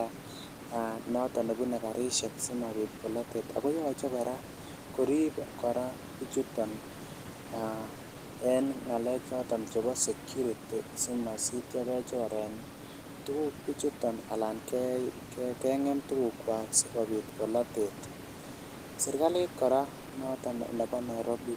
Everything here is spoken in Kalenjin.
aa noton nebune karisiek simapit bolatet akoyoche korip kora bichuton aa en ng'alek choton chebo security simasitia kechoren tukuk bichuto ana keng'em sikopit bolatet serikalit kora noto ne bo Nairobi